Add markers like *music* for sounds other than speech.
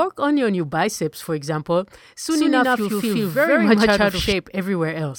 work only on your biceps, for example, soon enough you'll feel very *laughs* much out of shape everywhere else.